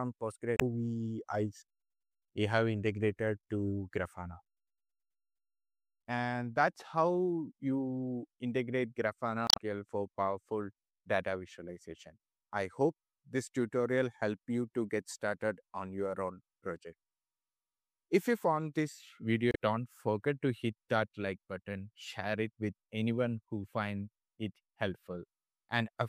PostgreSQL, we I, we have integrated to Grafana. And that's how you integrate Grafana PostgreSQL for powerful data visualization. I hope this tutorial help you to get started on your own project. If you found this video don't forget to hit that like button, share it with anyone who find it helpful. And of